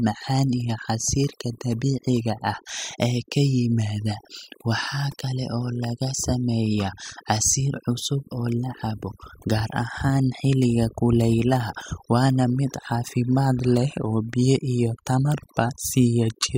macaan iyo casiirka dabiiciga ah ee ka yimaada. Waxaa kale oo laga sameeyaa casiir cusub oo la cabo, gaar ahaan xilliga kulaylaha, waana mid caafimaad leh oo biyo iyo tamarba siiya